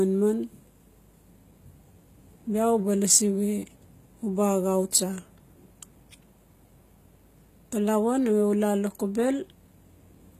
manman bia uba lasi we naba axsau tsa talawa nawe ula lokobel